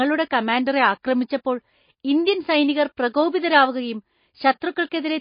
തങ്ങളുടെ കമാൻഡറെ ആക്രമിച്ചപ്പോൾ ഇന്ത്യൻ സൈനികർ പ്രകോപിതരാകുകയും ശത്രുക്കൾക്കെതിരെ